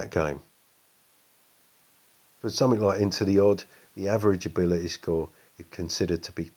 game. For something like Into the Odd, the average ability score is considered to be